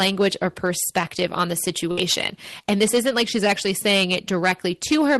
language or perspective on the situation. And this isn't like she's actually saying it directly to her